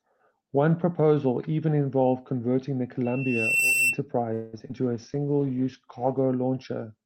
One proposal even involved converting the "Columbia" or "Enterprise" into a single-use cargo launcher.